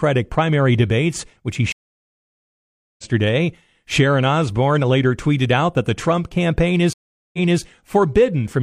Democratic primary debates, which he yesterday. Sharon Osbourne later tweeted out that the Trump campaign is forbidden from